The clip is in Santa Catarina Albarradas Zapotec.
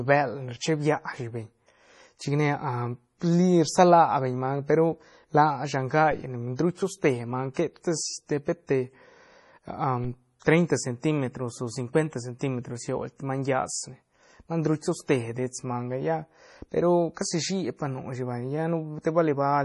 bël rcheeb ya shi beñ chic ne lii rsala beñ manga pe ru la shangaine ndruit tos te manga que ta pet te treita centimetros o cincuenta centimetros siol maiñ llas ne mas druit toste dets manga lla pe ru casi shuipa nu shi vay lla nu te bali- bali